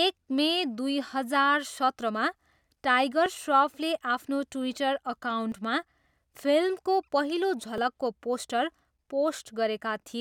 एक मे दुई हजार सत्रमा टाइगर स्रफले आफ्नो ट्विटर अकाउन्टमा फिल्मको पहिलो झलकको पोस्टर पोस्ट गरेका